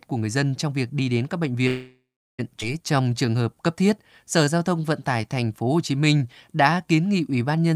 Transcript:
của người dân trong việc đi đến các bệnh viện, tế trong trường hợp cấp thiết, Sở Giao thông Vận tải Thành phố Hồ Chí Minh đã kiến nghị Ủy ban Nhân